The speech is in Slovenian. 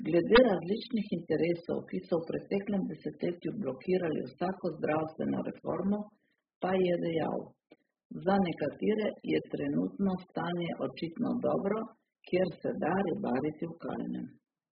Glede različnih interesov, ki so v preteklem desetletju blokirali vsako zdravstveno reformo, pa je dejal: 'Za nekatere je trenutno stanje očitno dobro, kjer se da ribariti v kalnem.